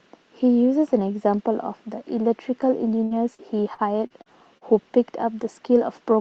he uses an example of the electrical engineers he hired who picked up the skill of